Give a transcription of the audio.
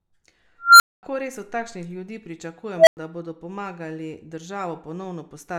Lahko res od takšnih ljudi pričakujemo, da bodo pomagali državo ponovno